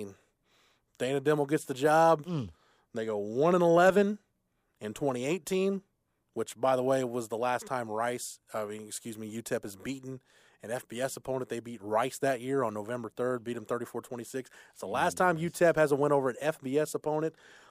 Dana Dimel gets the job. Mm. They go 1 and 11 in 2018, which by the way was the last time Rice, I mean, excuse me, UTEP is beaten an FBS opponent. They beat Rice that year on November 3rd, beat them 34-26. It's the last time UTEP has a win over an FBS opponent.